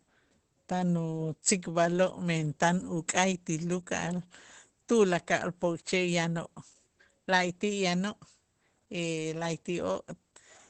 tan utzikb'aloo' men tan uk'ay ti luk'a'al tulakal pokche' yanoo' la'ayti' yanoo' la'ayti'oo'